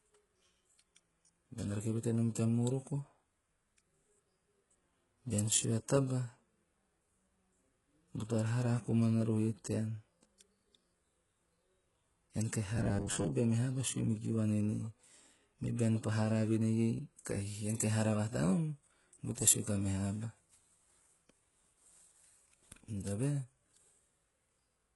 Bean nake pete nom tea moroko, bean sue a taba, butara haraa komana roho e tean. Ean kahi haraa vosau bea meha sue mikivuan enei. Me bean pa haara voen ei ean kahi haraa vahata nom, goe tea sue kia meha aba, mene tabae.